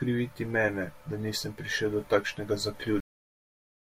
kriviti mene, da nisem prišel do takšnega zaključka.